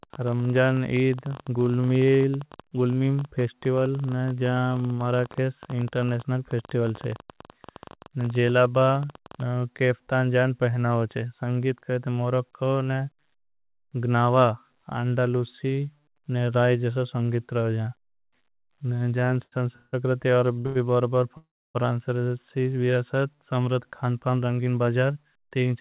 इद Guelmim festival. ने जान Marrakesh international festival छे ने केफतान जान पहनावे छे। कहते मौरक्का ने ग्नावा अंडालूसी ने राय जासा संगीत राव जान संसक्रति। अरबी, बरबर, फरांसर विरासत, समरत, खानपान, रंगिन। बाजार ते